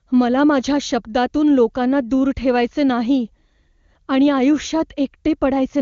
मला माझ्या शब्दांतून लोकांना दूर ठेवायचे नाही आणि आयुष्यात एकटे पडायचे